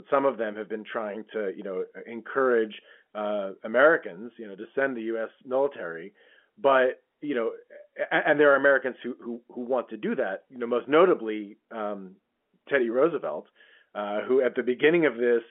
some of them have been trying to you know encourage uh, Americans, you know, to send the U.S. military, but you know, and there are Americans who who, who want to do that. You know, most notably um, Teddy Roosevelt, uh, who at the beginning of this